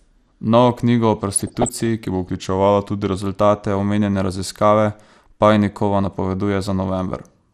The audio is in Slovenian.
Novo knjigo o prostituciji, ki bo vključevala tudi rezultate omenjene raziskave, Pajnikova napoveduje za november.